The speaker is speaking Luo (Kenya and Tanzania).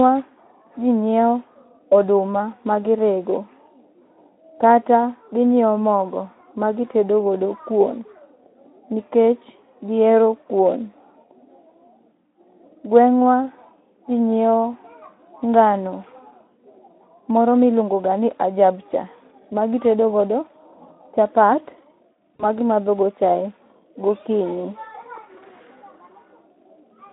ji nyiewo oduma magirego, kata ginyiewo mogo magitedo godo kuon nikech gihero kuon. Gweng'wa ji nyiewo ngano moro miluongo ga ni Ajab cha, magitedo godo chapat magimadho godo chae gokinyi.